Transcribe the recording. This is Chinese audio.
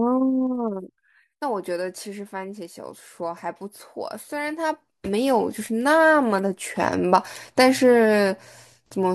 哦，那我觉得其实番茄小说还不错，虽然它没有就是那么的全吧，但是怎么